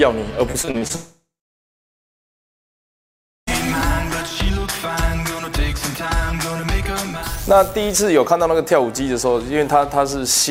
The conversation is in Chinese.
要你，而不是你适那第一次有看到那个跳舞机的时候，因为它它是新